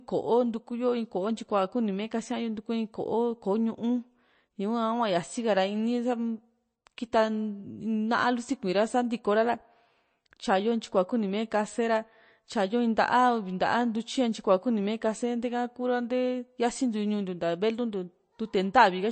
ko´o ntuku yo in ko´o ntyikua kuni mee kasia yo ntuku yo in ko´o ko´o ñuu ñaha hua yasika ra ini sam kita naá lu sikui ra sa ntiiko ra tyayo intyi kua kuni mee kase ra tyayo in nta´a uvi nta´a ntutyi ntyikuaa kuni mee kase ntee ka kura yasintiu ñuu ntiu nta velu ntiu tute ntavi